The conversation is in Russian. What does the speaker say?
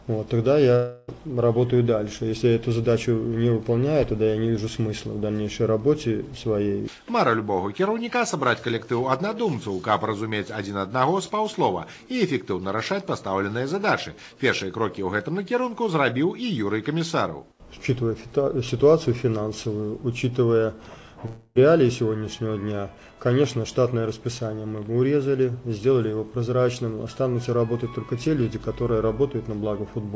вот, тогда я работаю дальше. Если я эту задачу не выполняю, тогда я не вижу смысла в дальнейшей работе своей. Мара любого кіраўніка сабраць калектыў аднадумцаў, каб разумець одного аднаго з паўслова і эфектыўна рашаць пастаўленыя задачы. Першыя крокі ў гэтым накірунку зрабіў і Юрый камісараў учитывая ситуацию финансовую, учитывая реалии сегодняшнего дня, конечно, штатное расписание мы бы урезали, сделали его прозрачным. Останутся работать только те люди, которые работают на благо футбола.